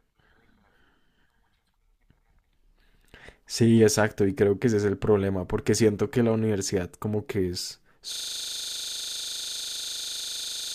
Sí, exacto, y creo que ese es el problema, porque siento que la universidad como que es solo